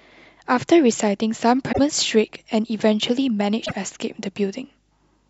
after reciting some woman's shriek and eventually managed to escape the building